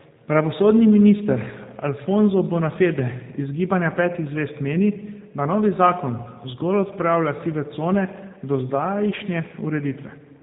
Pravosodni minister Alfonso Bonafede iz Gibanja petih zvezd meni, da novi zakon zgolj odpravlja sive cone dozdajšnje ureditve.